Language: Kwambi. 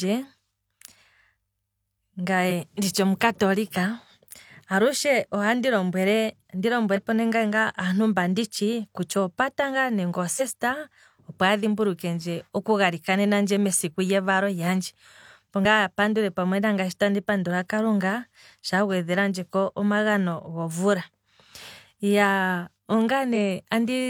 nditsha ngaye omukatoolika, alushe ohandi lombwele, andi lombwele po ngaa nande aantu mba nditshi kutya oopata ngaa nenge oosesita opo ya dhimbulukwe oku galikanena ndje mesiku lyevalo lyandje, opongaa apandule pamwe nangaye sho tandi pandula kalunga, sho a gwedhelandjeko omagano gomvula, iyaa, onga ne